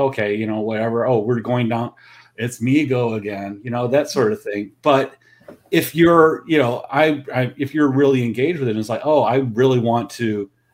okay you know whatever oh we're going down it's go again you know that sort of thing but if you're you know I, I if you're really engaged with it it's like oh I really want to